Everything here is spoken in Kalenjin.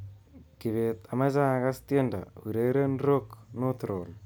Kibet amache akass tiendo, ureren 'rock north roll'